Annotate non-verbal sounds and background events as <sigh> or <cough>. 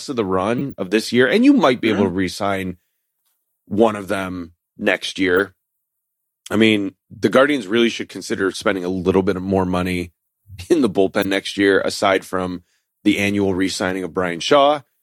of the run of this year and you might be mm-hmm. able to mm-hmm. re-sign one of them next year. I mean, the Guardians really should consider spending a little bit more money <laughs> in the bullpen next year aside from the annual re-signing of Bryan Shaw,